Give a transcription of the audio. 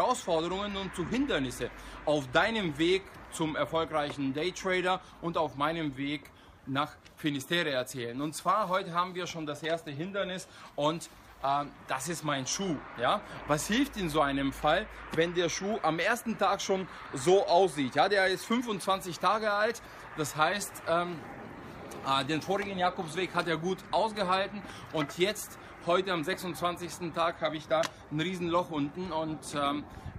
Herausforderungen und zu Hindernissen auf deinem Weg zum erfolgreichen Daytrader und auf meinem Weg nach Finisterre erzählen. Und zwar heute haben wir schon das erste Hindernis und ähm, das ist mein Schuh. Ja? Was hilft in so einem Fall, wenn der Schuh am ersten Tag schon so aussieht? Ja? Der ist 25 Tage alt, das heißt, ähm, äh, den vorigen Jakobsweg hat er gut ausgehalten und jetzt heute am 26. Tag habe ich da ein Riesenloch unten und ähm,